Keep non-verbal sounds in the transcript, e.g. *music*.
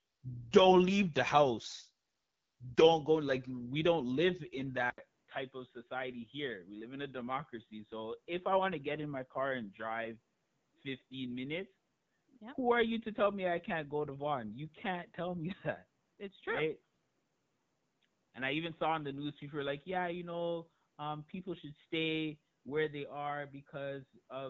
don't leave the house. Don't go. Like, we don't live in that type of society here. We live in a democracy. So if I want to get in my car and drive 15 minutes, Yep. Who are you to tell me I can't go to Vaughan? You can't tell me *laughs* that. It's true. Right? And I even saw in the news people were like, yeah, you know, um, people should stay where they are because of,